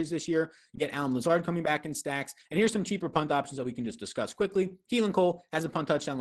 this year. You get Allen Lazard coming back in stacks. And here's some cheaper punt options that we can just discuss quickly. Keelan Cole has a punt touchdown